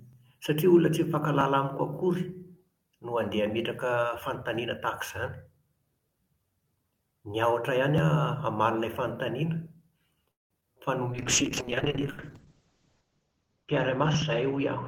satria olona tsy mifankahalala amiko akory no handeha hametraka fanontaniana tahaka izany! Niahotra ihany aho hamaly ilay fanontaniana. Fa nomeko setriny ihany anefa. Mpiara-miasa izahay, hoy aho.